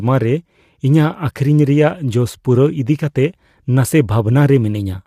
ᱨᱮ ᱤᱧᱟᱹᱜ ᱟᱹᱠᱷᱨᱤᱧ ᱨᱮᱭᱟᱜ ᱡᱚᱥ ᱯᱩᱨᱟᱹᱣ ᱤᱫᱤ ᱠᱟᱛᱮᱜ ᱱᱟᱥᱮ ᱵᱷᱟᱵᱽᱱᱟ ᱨᱮ ᱢᱤᱱᱟᱹᱧᱟ ᱾